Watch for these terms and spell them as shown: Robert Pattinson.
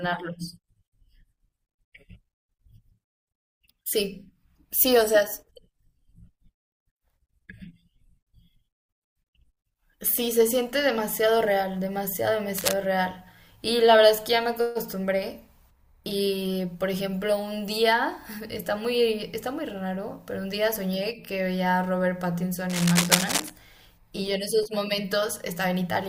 controlarlos. Sí, sí, o sea, s- sí se siente demasiado real, demasiado, demasiado real. Y la verdad es que ya me acostumbré Y, por ejemplo, un día, está muy, está muy raro, pero un día soñé que veía a Robert Pattinson en McDonald's y yo en esos momentos estaba en